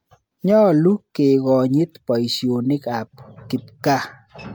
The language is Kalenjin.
Nyalu kekonyit poisyonik ap kipkaa.